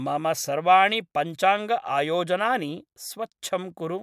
मम सर्वाणि पञ्चाङ्ग आयोजनानि स्वच्छं कुरु।